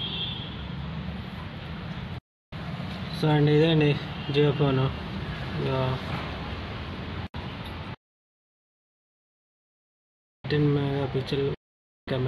సండి ఇదండి Jio phone thirteen mega picture camera